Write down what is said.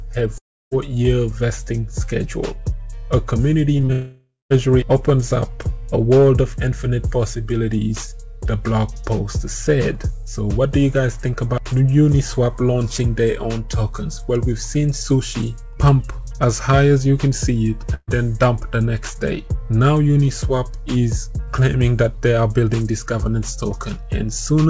have four-year vesting schedule. A community-managed treasury opens up a world of infinite possibilities the blog post said. So what do you guys think about Uniswap launching their own tokens? Well, we've seen Sushi pump as high as you can see it and then dump the next day. Now Uniswap is claiming that they are building this governance token and soon